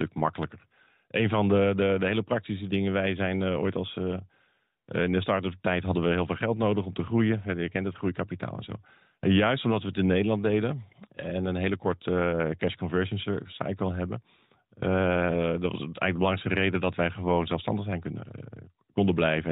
stuk makkelijker. Een van de, de, de hele praktische dingen, wij zijn ooit als. in de start-up tijd hadden we heel veel geld nodig om te groeien. Je kent het groeikapitaal en zo. En juist omdat we het in Nederland deden en een hele korte cash conversion cycle hebben, eh, dat was eigenlijk de belangrijkste reden dat wij gewoon zelfstandig zijn kunnen, eh, konden blijven